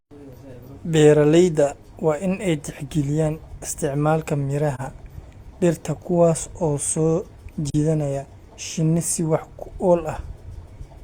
Beeralayda waa in ay tixgeliyaan isticmaalka miraha dhirta kuwaas oo soo jiidanaya shinni si wax ku ool ah.